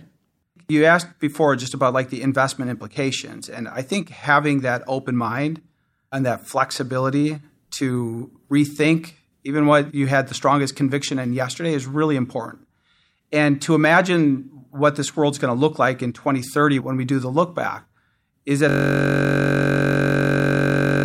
You asked before just about like the investment implications. And I think having that open mind and that flexibility to rethink even what you had the strongest conviction in yesterday is really important. And to imagine what this world's going to look like in 2030 when we do the look back is that